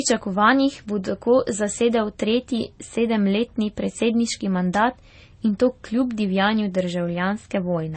pričakovanjih bo tako zasedel tretji sedemletni predsedniški mandat, in to kljub divjanju državljanske vojne.